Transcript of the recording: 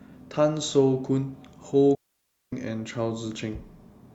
Tan Soo Khoon Ho Ping and Chao Tzee Cheng